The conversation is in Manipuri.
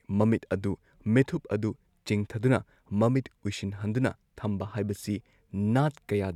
ꯃꯃꯤꯠ ꯑꯗꯨ ꯃꯤꯠꯊꯨꯞ ꯑꯗꯨ ꯆꯤꯡꯊꯗꯨꯅ ꯃꯃꯤꯠ ꯎꯏꯁꯤꯟꯍꯟꯗꯨꯅ ꯊꯝꯕ ꯍꯥꯏꯕꯁꯤ ꯅꯥꯠ ꯀꯌꯥꯗ